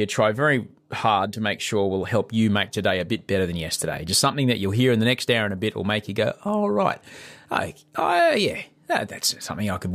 try very hard to make sure will help you make today a bit better than yesterday. Just something that you'll hear in the next hour and a bit will make you go, "All oh, right, oh, oh yeah, uh, that's something I could